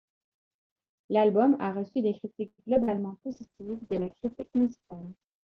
L'album a reçu des critiques globalement positives de la critique musicale.